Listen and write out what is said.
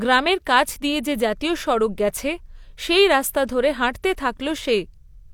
গ্রামের কাছ দিয়ে যে জাতীয় সড়ক গেছে, সেই রাস্তা ধরে হাঁটতে থাকল সে।